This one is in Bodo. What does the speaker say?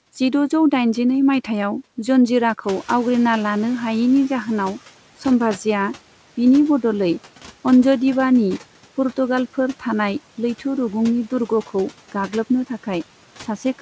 जिद'जौ दाइजिनै माइथायाव जन्जिराखौ आवग्रिना लानो हायैनि जाहोनाव, संभाजीआ बिनि बदलै अन्जडिवानि पुर्तगालफोर थानाय लैथो रुगुंनि दुर्गखौ गाग्लोबनो थाखाय सासे